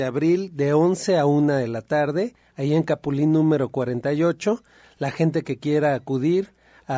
abril de 11 a 1 de la tarde, ahí en Capulín número 48. La gente que quiera acudir